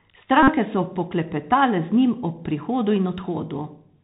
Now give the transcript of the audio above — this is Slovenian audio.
Stranke so poklepetale z njim ob prihodu in odhodu.